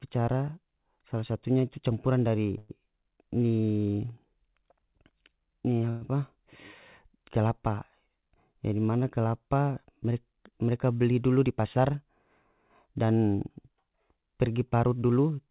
cara sala satunya itu campuran dari ini ini apa kelapa e dimana kelapa mereka beli dulu di pasar dan pergi parut dulu